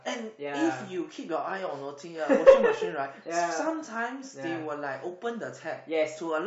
and if you keep your eyes on the watching right washing machine right sometimes they will open the tap to